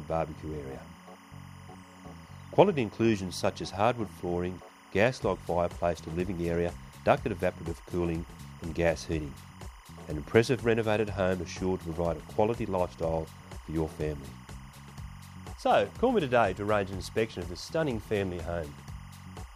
barbecue area. Quality inclusions such as hardwood flooring, gas log fireplace to living area Ducted evaporative cooling and gas heating. An impressive renovated home is sure to provide a quality lifestyle for your family. So, call me today to arrange an inspection of this stunning family home.